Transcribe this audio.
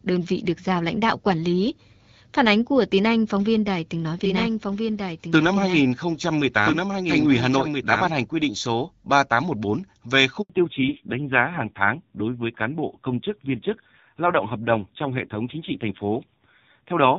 đơn vị được giao lãnh đạo quản lý. Phản ánh của Tiến Anh, phóng viên Đài Tiếng Nói Việt Nam. Từ năm 2018, Thành ủy Hà Nội đã ban hành quy định số 3814 về khung tiêu chí đánh giá hàng tháng đối với cán bộ công chức viên chức lao động hợp đồng trong hệ thống chính trị thành phố. Theo đó,